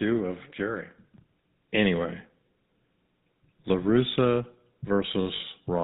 do of Jerry. Anyway. La Russa versus